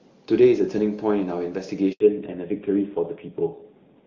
today is A turning point in our investigation and A victory for the people